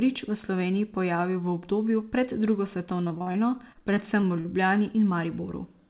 bridž v Sloveniji pojavil v obdobju pred drugo svetovno vojno, predvsem v Ljubljani in Mariboru.